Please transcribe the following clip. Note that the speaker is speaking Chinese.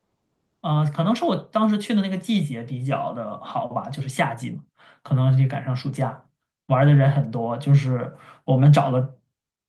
啊、可能是我当时去的那个季节比较的好吧，就是夏季嘛，可能就赶上暑假，玩儿的人很多。就是我们找了